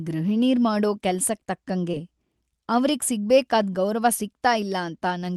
ಗೃಹಿಣೀರ್ ಮಾಡೋ ಕೆಲ್ಸಕ್ ತಕ್ಕಂಗೆ ಅವ್ರಿಗ್ ಸಿಗ್ಬೇಕಾದ್‌ ಗೌರವ ಸಿಗ್ತಾ ಇಲ್ಲ ಅಂತ